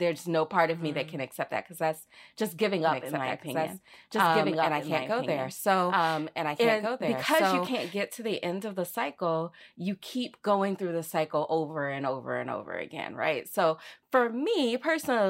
there's no part of me mm-hmm. that can accept that because that's just giving up in my opinion um, and i can't go there so and because you can't get to the end of the cycle you keep going through the cycle over and over and over again right so for me personally